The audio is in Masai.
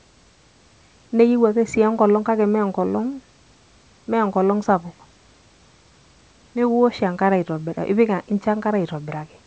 neyieu ake sii enkolong kake mme engolong sapuk. neeku isoh enkare aitobiraki, incho enkare aitobiraki.